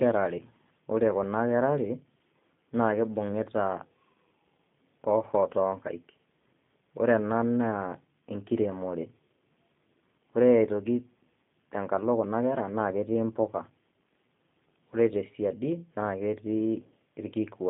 inkera are, ore kuna kera are naa kibungita hoho too nkaik. Ore ena naa inkeremore, ore aitoki tenkalo kuna kera naa ketii imbuka, ore tesiadi naa ketii ilkikua